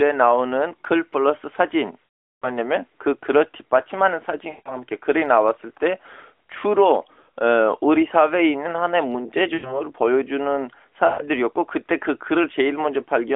나오는 글 플러스 사진 말이냐면 그 글을 뒷받침하는 사진과 함께 글이 나왔을 때 주로 어, 우리 사회에 있는 하나의 문제점을 보여주는 사례들이었고 그때 그 글을 제일 먼저